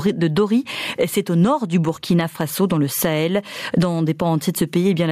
de Dori. C'est au nord du Burkina Faso, dans le Sahel. Dans des pans entiers de ce pays, eh bien, la